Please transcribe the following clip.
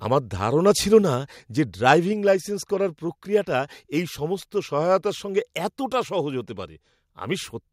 আমার ধারণা ছিল না যে ড্রাইভিং লাইসেন্স করার প্রক্রিয়াটা এই সমস্ত সহায়তার সঙ্গে এতটা সহজ হতে পারে। আমি সত্যিই